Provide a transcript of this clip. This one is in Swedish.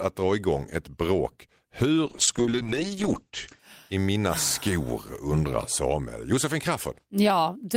att dra igång ett bråk. Hur skulle ni gjort? I mina skor undrar Samuel. Josefin Crafoord. Ja,